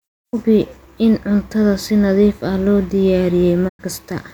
Hubi in cuntada si nadiif ah loo diyaariyey mar kasta.